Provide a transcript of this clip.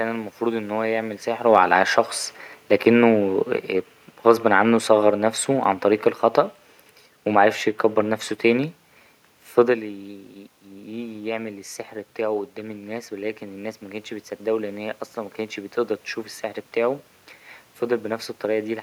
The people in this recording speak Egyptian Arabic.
كان المفروض ان هو يعمل سحره على شخص لكنه غصبا عنه صغر نفسه عن طريق الخطأ ومعرفش يكبر نفسه تاني فضل يـييييـ ـ يعمل السحر بتاعه قدام الناس ولكن الناس مكانتش بتصدقه لأن هي أصلا مكانتش بتقدر تشوف السحر بتاعه فضل بنفس الطريقة دي